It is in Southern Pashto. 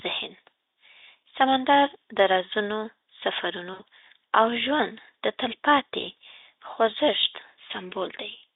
ذهن. سمندر د رازونو، سفرونو، او ژوند د تلپاتې خوځښت سمبول دی.